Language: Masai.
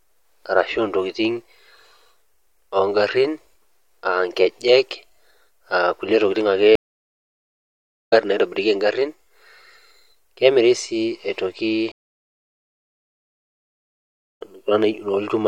arashu intokiting ongarrin ankejek akulie tokiting ake engarri naitobirieki ingarrin kemiri sii aitoki kuna nai nolchumai